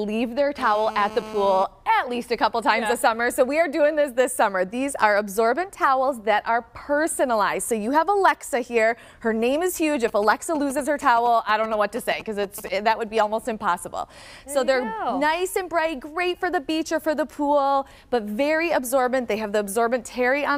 leave their towel at the pool at least a couple times yeah. a summer. So we are doing this this summer. These are absorbent towels that are personalized. So you have Alexa here. Her name is huge. If Alexa loses her towel, I don't know what to say because it's that would be almost impossible. There so they're go. nice and bright, great for the beach or for the pool, but very absorbent. They have the absorbent terry on